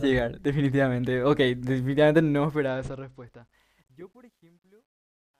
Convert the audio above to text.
llegar, definitivamente. Ok, definitivamente no esperaba esa respuesta. Yo, por ejemplo, a